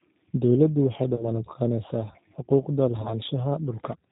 Dawladdu waxay dammaanad qaadaysaa xuquuqda lahaanshaha dhulka.